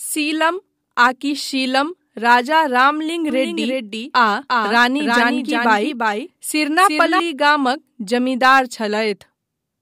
सीलम आकि शीलम राजा रामलिंग रेड्डी आ रानी जानकी बाई सिरनापल्ली गामक जमींदार छलथि।